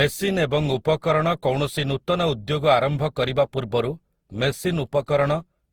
machine ଏବଂ ଉପକରଣ କୌଣସି ନୂତନ ଉଦ୍ୟୋଗ ଆରମ୍ଭ କରିବା ପୂର୍ବରୁ ମେସିନ୍‌ ଉପକରଣ